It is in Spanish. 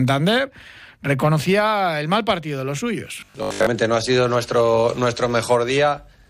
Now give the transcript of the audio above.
Santander, reconocía el mal partido de los suyos. Lógicamente no ha sido nuestro, nuestro mejor día.